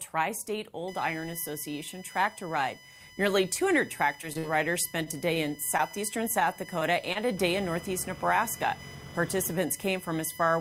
Tri State Old Iron Association Tractor Ride. Nearly 200 tractors and riders spent a day in southeastern South Dakota and a day in northeast Nebraska. Participants came from as far away as